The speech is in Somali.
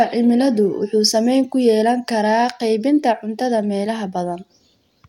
cimiladu wuxuu saameyn ku yeelan karaa qaybinta cuntada meelaha badan.